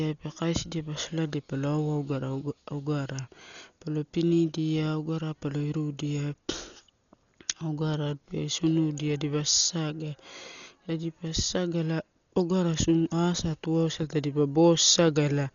pa kaisidia pa soladia palo au garadia ogarai, pa lo pinidia, ogarais palo irudia ogara pe sunudia de pa sasaga. Tadipa sasaga ela ogara sunu asa tuawaisala tadipa o sasaga elae